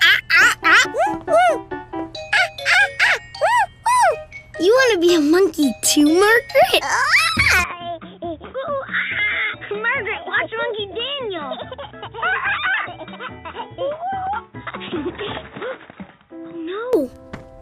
to be a monkey too, Margaret? Ooh, ah! Margaret, watch Monkey Daniel. oh, no.